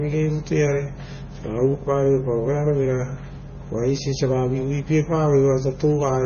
vigei rutu iare. Vosia ragai uvuparivopao vearovira uva eisi osia vaovio uvuipiepavoi toua